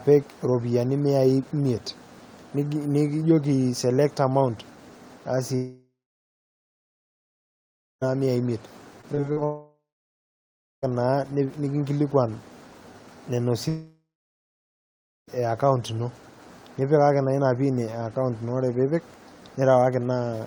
aapik iropiyiani miaii imiet nikijokii select amount nipik miaii imiet, ore piipik naa nikinkilikwan nenia siri eakaunt ino nipikaki naa ina piin ekaunt ino ,ore piipik nirawaki naa